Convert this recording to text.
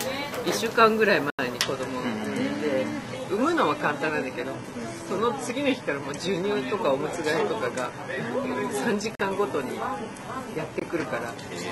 1週間ぐらい前に子供を産んで、産むのは簡単なんだけどその次の日からもう授乳とかおむつ替えとかが3時間ごとにやってくるから